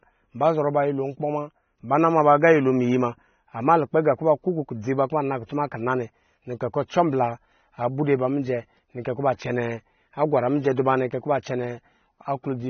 ba zɔrɔ ba ayɛlo nkpɔ ma, ba zɔrɔ ba nyɛlo nkpɔ mana, baza maba aganyɛlo miyi muna ama lukpɛ aga ba kɔ ba kuku kudzi ba kɔ ba na kutuma kina nukɛ kɔ cɔm bla abude ba mijɛ nɔkɛ kɔ ba cɛnɛ agwara mijɛ duba nɔkɛ koba cɛnɛ aklozi